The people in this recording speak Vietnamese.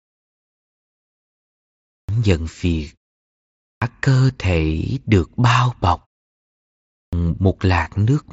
cảm nhận việc cả cơ thể được bao bọc trong một làn nước